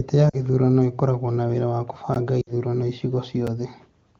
ya gĩthurano ĩkoragwo na wĩra wa kũbanga ithurano icigo ciothe